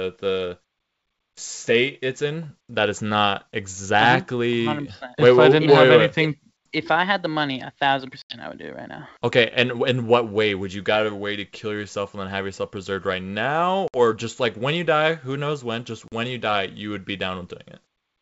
the state it's in that is not exactly 100%. if wait, i didn't wait, have anything if i had the money a thousand percent i would do it right now okay and in what way would you got a way to kill yourself and then have yourself preserved right now or just like when you die who knows when just when you die you would be down with doing it